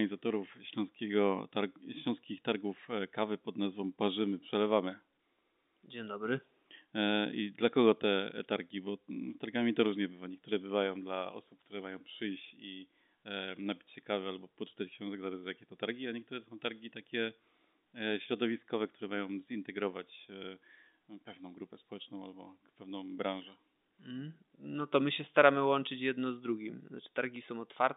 organizatorów śląskiego targ, śląskich targów e, kawy pod nazwą Parzymy, Przelewamy. Dzień dobry. I dla kogo te targi? Bo mm, z targami to różnie bywa. Niektóre bywają dla osób, które mają przyjść i napić się kawy albo poczytać książek, zależy jakie to targi, a niektóre są targi takie środowiskowe, które mają zintegrować pewną grupę społeczną albo pewną branżę. Mm. no to my się staramy łączyć jedno z drugim. Znaczy, targi są otwarte,